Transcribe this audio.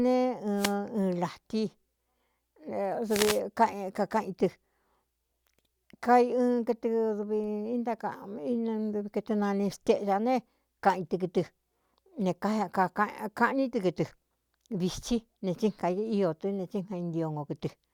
ne n ɨn latídvi kakaꞌin tɨ kai ɨn kɨtɨ duvi intákaꞌ vi kɨtɨ nani steꞌdā ne kaꞌ in tɨ kɨtɨ ne kaꞌní tɨ kɨtɨ vitsí ne tsi nga íō tɨ́ ne tsí nga intio ngo kɨtɨ